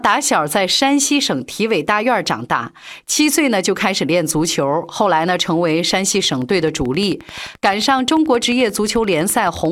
打小在山西省体委大院长大，七岁呢就开始练足球，后来呢成为山西省队的主力。赶上中国职业足球联赛红